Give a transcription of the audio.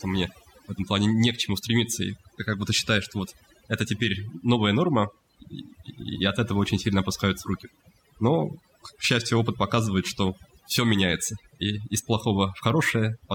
мне в этом плане не к чему стремиться, и ты как будто считаешь, что вот это теперь новая норма, и от этого очень сильно опускаются руки. Но, к счастью, опыт показывает, что все меняется. И из плохого в хорошее,